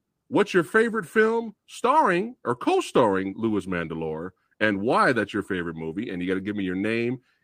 what's your favorite film starring or co starring Louis Mandylor and why that's your favorite movie. And you got to give me your name